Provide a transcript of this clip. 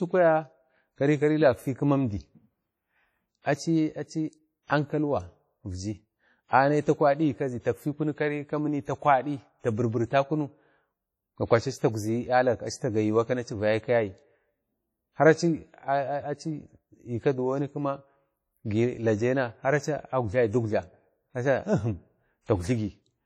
kwaya kari-karili gakfai kima əmdi achi ankalwa ivji achi anayi ta kwadigi kazi tatfi kunu karai kamini tagwadi kwari achi ta, bir-birtakunu na kwachi achi taugzi yalak na tagayi waka achi vaikawayagi har achi ikadiwoni kima gi lajena har achi aukjlai digila acha əhim taugjligi